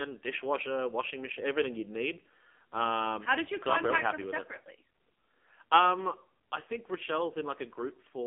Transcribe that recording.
dishwasher, washing machine, everything you'd need. Um, How did you so contact I'm really happy them with It. Um, I think Rochelle's in like a group for